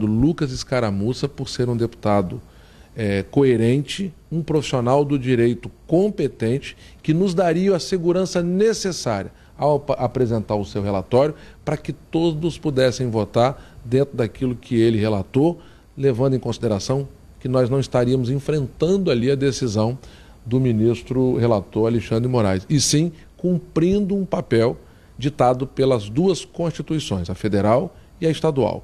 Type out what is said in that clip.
Lucas Escaramuça, por ser um deputado é, coerente, um profissional do direito competente que nos daria a segurança necessária ao apresentar o seu relatório para que todos pudessem votar dentro daquilo que ele relatou, levando em consideração que nós não estaríamos enfrentando ali a decisão do ministro relator Alexandre Moraes, e sim cumprindo um papel ditado pelas duas constituições, a federal e a estadual.